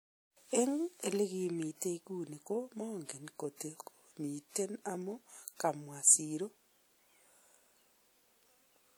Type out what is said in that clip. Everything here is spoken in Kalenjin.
Eng elekimiten iguni ko mange kotko miten amune..,"kamwa Sirro.